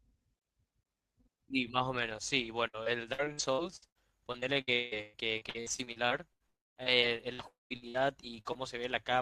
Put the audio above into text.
Y más o menos, sí, bueno, el Dark Souls, ponerle que, que- que es similar. eh, la jugabilidad y cómo se ve la cámara